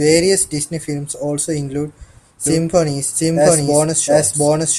various Disney films also include "Symphonies" as bonus shorts.